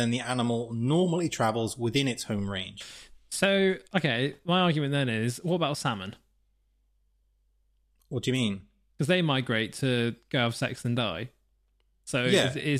than the animal normally travels within its home range. So, okay, my argument then is what about salmon? What do you mean? Because they migrate to go have sex and die. So yeah. Is,